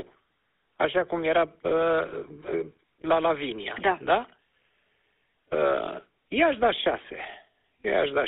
așa cum era la Lavinia. Da. da? I-aș da șase. Eu i-aș da